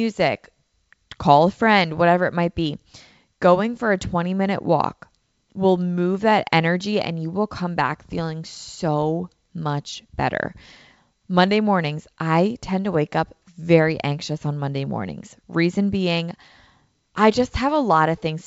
music, call a friend, whatever it might be. Going for a 20 minute walk will move that energy and you will come back feeling so much better. Monday mornings, I tend to wake up very anxious on Monday mornings. Reason being, I just have a lot of things